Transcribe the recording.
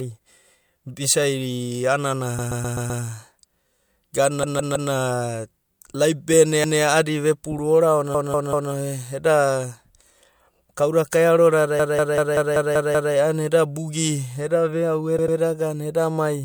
mai eda bugi,